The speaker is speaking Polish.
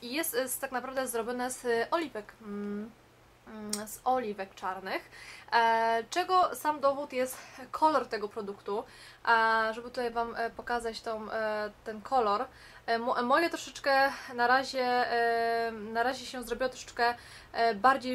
i jest tak naprawdę zrobione z olipek. Mm. Mm, z oliwek czarnych, e, czego sam dowód jest kolor tego produktu. E, żeby tutaj Wam e, pokazać tą, ten kolor, moje troszeczkę na razie, na razie się zrobiło troszeczkę bardziej